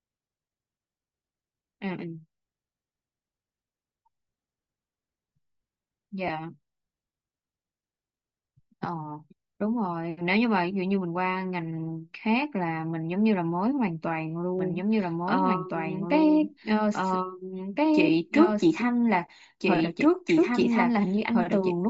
à, ừ. dạ ờ đúng rồi nếu như mà ví dụ như mình qua ngành khác là mình giống như là mới hoàn toàn luôn ờ, cái ờ, chị trước chị Thanh là hồi đầu chị trước chị Thanh là hình như anh Tường